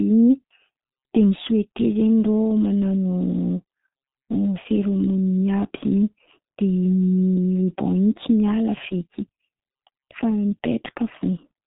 in̈y de misoete rô, man̈ano seremony àby zen̈y. De in̈y riban in̈y zen̈y tsy miala feky, fa mipetraka fo.